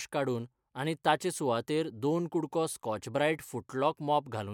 काडून आनी ताचे सुवातेर दोन कु़डको स्कॉच ब्राईट फुटलॉक मॉप घालूं